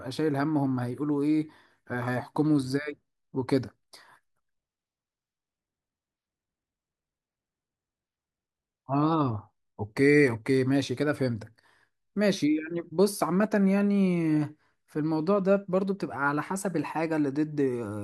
هبقى شايل هم هم هيقولوا ايه آه هيحكموا ازاي وكده اه اوكي اوكي ماشي كده فهمت ماشي يعني بص عامة يعني في الموضوع ده برضو بتبقى على حسب الحاجة اللي ضد آه،